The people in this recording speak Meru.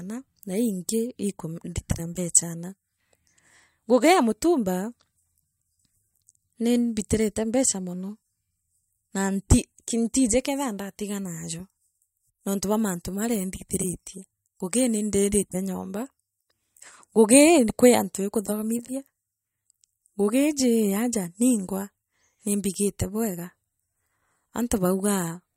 naa naa iingi ikuu ikuunditira mbecha naa. Ngugi ii ee mutumba nii mbitirite mbecha mono, na ntii ntiiji keethira ngatiganaju, nontu wa mantu maria iinthithiritie ngugi ii nindiirite nyomba ngugi ii kwi antu ikuthomithia ngugi iji ii aaja ningwa niimbigite bwega antu baugaa